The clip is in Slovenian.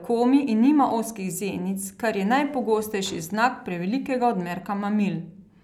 komi in nima ozkih zenic, kar je najpogostejši znak prevelikega odmerka mamil.